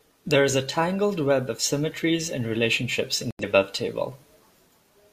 There is a tangled web of symmetries and relationships in above table.